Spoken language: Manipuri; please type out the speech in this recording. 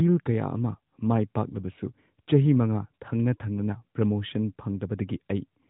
ꯗꯤꯜ ꯀꯌꯥ ꯑꯃ ꯃꯥꯏꯄꯥꯛꯂꯕꯁꯨ ꯆꯍꯤ ꯃꯉꯥ ꯊꯪꯅ-ꯊꯪꯅꯅ ꯄ꯭ꯔꯣꯃꯣꯁꯟ ꯐꯪꯗꯕꯗꯒꯤ ꯑꯩ